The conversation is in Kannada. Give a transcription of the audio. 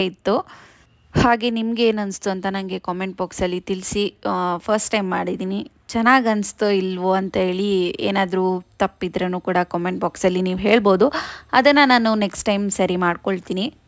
ಇತ್ತು ಹಾಗೆ ನಿಮಗೆ ಏನು ಅನಿಸ್ತು ಅಂತ ನನಗೆ ಕಾಮೆಂಟ್ ಬಾಕ್ಸಲ್ಲಿ ತಿಳಿಸಿ ಫಸ್ಟ್ ಟೈಮ್ ಮಾಡಿದ್ದೀನಿ ಚೆನ್ನಾಗಿ ಅನಿಸ್ತೋ ಇಲ್ವೋ ಹೇಳಿ ಏನಾದರೂ ತಪ್ಪಿದ್ರೂ ಕೂಡ ಕಾಮೆಂಟ್ ಬಾಕ್ಸಲ್ಲಿ ನೀವು ಹೇಳ್ಬೋದು ಅದನ್ನು ನಾನು ನೆಕ್ಸ್ಟ್ ಟೈಮ್ ಸರಿ ಮಾಡ್ಕೊಳ್ತೀನಿ